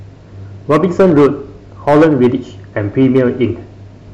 Robinson Road Holland Village and Premier Inn